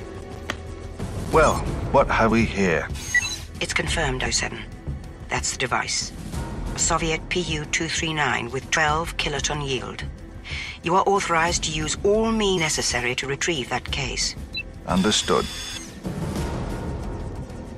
Well, what have we here? It's confirmed, w 007. That's the device. A Soviet PU-239 with 12 kiloton yield. You are authorized to use all means necessary to retrieve that case. Understood.